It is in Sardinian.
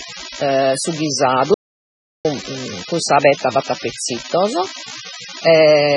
e su ghisadu, cun cun sa petta fatta a pezzittos e